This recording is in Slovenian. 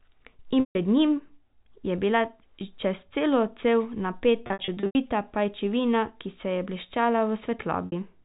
In pred njim je bila čez celo cev napeta čudovita pajčevina, ki se je bleščala v svetlobi.